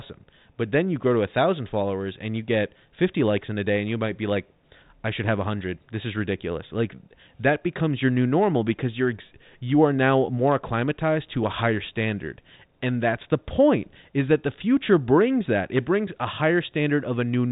awesome." But then you grow to 1,000 followers and you get 50 likes in a day and you might be like, I should have 100. This is ridiculous. Like that becomes your new normal because you're ex- you are now more acclimatized to a higher standard. And that's the point is that the future brings that. It brings a higher standard of a new